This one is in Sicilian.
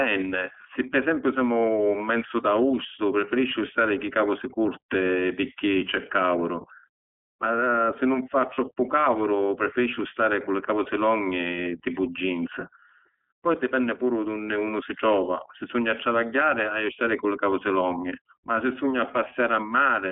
Dipenni, si’ pi esempiu semu ‘n menzu d’aùstu prifirisciu stari chi causi curti pirchì c’è caudu. Ma si nun fa troppu caudu, prifirisciu stari cu li causi longhi tipu jeans. Poi dipenni puru d’unni unu si trova, si sugnu a travagghiari haiu a stari cu li causi longhi, ma si sugnu a passiari a mari